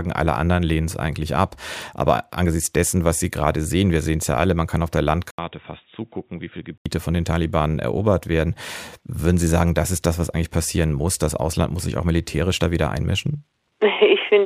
alle anderen lehnen es eigentlich ab. Aber angesichts dessen, was Sie gerade sehen, wir sehen es ja alle, man kann auf der Landkarte fast zugucken, wie viele Gebiete von den Taliban erobert werden. Würden Sie sagen, das ist das, was eigentlich passieren muss? Das Ausland muss sich auch militärisch da wieder einmischen? Ich